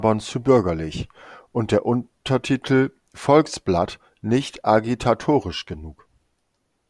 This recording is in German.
zu bürgerlich, und der Untertitel Volksblatt nicht agitatorisch genug.